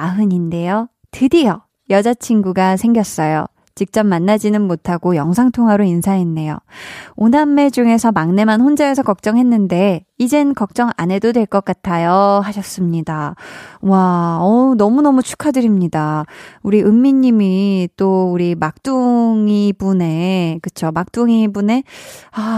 마흔인데요. 드디어 여자친구가 생겼어요. 직접 만나지는 못하고 영상통화로 인사했네요. 오남매 중에서 막내만 혼자여서 걱정했는데, 이젠 걱정 안 해도 될 것 같아요. 하셨습니다. 와, 어 너무너무 축하드립니다. 우리 은미님이 또 우리 막둥이 분의, 그쵸, 막둥이 분의, 아,